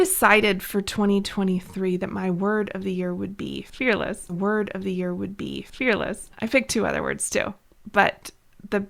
decided for 2023 that my word of the year would be fearless. I picked two other words too, but the